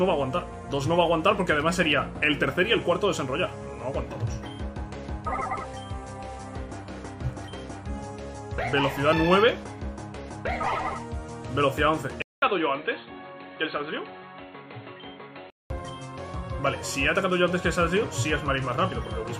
no va a aguantar. Dos no va a aguantar porque además sería el tercer y el cuarto desenrollar. No aguanta Velocidad 9. Velocidad 11. ¿He atacado yo antes que el Salsrio? Vale, si he atacado yo antes que el Salsrio, sí es Marín más rápido, porque